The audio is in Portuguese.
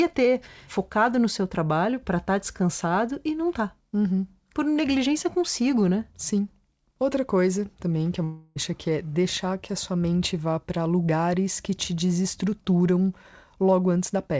ter focado no seu trabalho para estar tá descansado e não tá. Uhum. Por negligência consigo, né? Sim. Outra coisa também que é brecha que é deixar que a sua mente vá para lugares que te desestruturam logo antes da